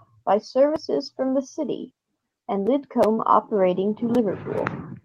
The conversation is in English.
by services from the city and Lidcombe operating to Liverpool.